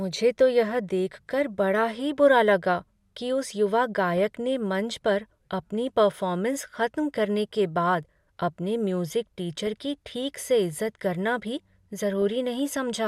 मुझे तो यह देखकर बड़ा ही बुरा लगा कि उस युवा गायक ने मंच पर अपनी परफ़ॉर्मेंस खत्म करने के बाद अपने म्यूज़िक टीचर की ठीक से इज़्ज़त करना भी ज़रूरी नहीं समझा।